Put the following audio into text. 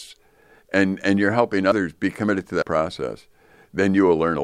and and you're helping others be committed to that process, then you will learn a